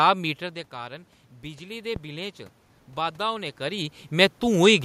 metre दे कारण बिजली दे बिल्लें च बाद्धा होने करी मैं धूं होई